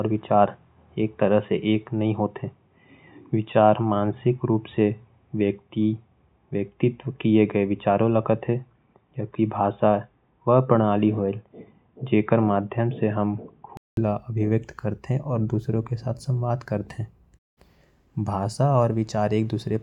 विचार एक नहीं होयल। भाषा एक दुसर से बात करे बर होयल। विचार मानसिक रूप से सोच है